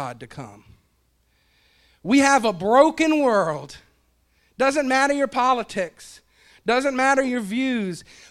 to come. We have a broken world. Doesn't matter your politics, doesn't matter your views.